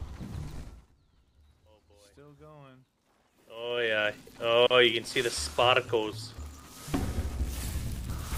Oh boy. Still going. Oh yeah. Oh, you can see the sparkles.